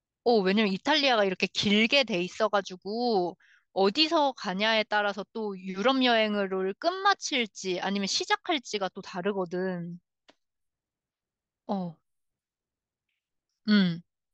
어, 왜냐면 이탈리아가 이렇게 길게 돼 있어가지고 어디서 가냐에 따라서 또 유럽 여행을 끝마칠지 아니면 시작할지가 또 다르거든. 어, 음,